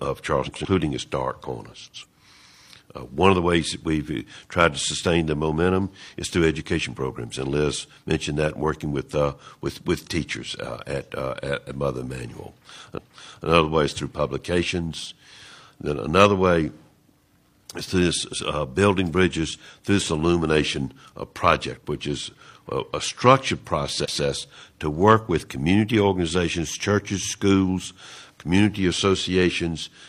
of Charleston, including its dark corners. Uh, one of the ways that we've uh, tried to sustain the momentum is through education programs, and Liz mentioned that working with uh, with with teachers uh, uh, at, at Mother Emanuel. Another way is through publications. Then another way is through this uh, building bridges through this illumination project, which is a, a structured process to work with community organizations, churches, schools, community associations